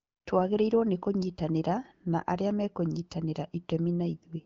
Twagĩrĩirwo ni kũnyitanĩra na arĩa mekũnyitanira itemi naithuĩ